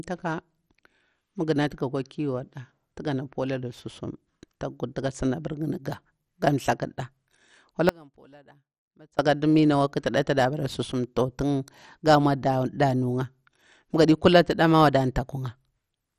Thaka mu gunatu ga kwa kiwarɗa tu gana pulada susum dak kurtu ka sinda abur gan thakurɗa wala sakatu mi akwa katida da bara susum ga mau da nu'ga mu gadi kala tu ɗa mawa da tuk n'ya